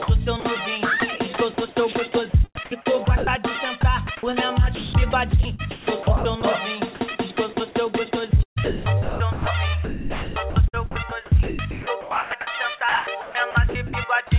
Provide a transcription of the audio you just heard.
sou seu novinho, diz que eu sou seu gostosinho. Que tu gosta de sentar por na de bigodinho. Diz que eu sou seu novinho, diz que eu sou seu gostosinho, diz que eu sou seu novinho, diz sou seu gostosinho. Que tu gosta de sentar por menor de bigodinho.